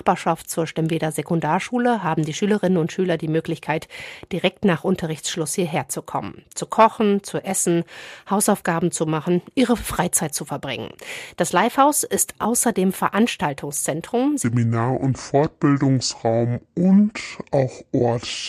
Nachbarschaft zur Stemweder Sekundarschule haben die Schülerinnen und Schüler die Möglichkeit, direkt nach Unterrichtsschluss hierher zu kommen, zu kochen, zu essen, Hausaufgaben zu machen, ihre Freizeit zu verbringen. Das Livehaus ist außerdem Veranstaltungszentrum, Seminar- und Fortbildungsraum und auch Ort